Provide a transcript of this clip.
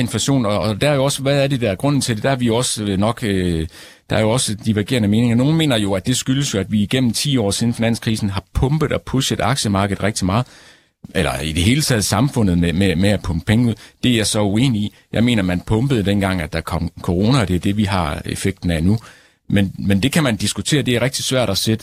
inflation, og, og der er jo også, hvad er det der grunden til det? Der er vi jo også øh, nok... Øh, der er jo også divergerende meninger. Nogle mener jo, at det skyldes jo, at vi igennem 10 år siden finanskrisen har pumpet og pushet aktiemarkedet rigtig meget eller i det hele taget samfundet med, med, med at pumpe penge ud, det er jeg så uenig i. Jeg mener, man pumpede dengang, at der kom corona, og det er det, vi har effekten af nu. Men, men det kan man diskutere. Det er rigtig svært at sætte